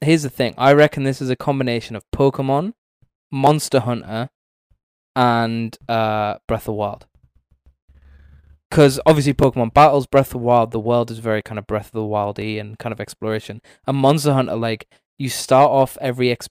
Here's the thing. I reckon this is a combination of Pokemon, Monster Hunter, and uh, Breath of Wild. Because obviously, Pokemon battles Breath of Wild. The world is very kind of Breath of the Wildy and kind of exploration. And Monster Hunter, like you start off every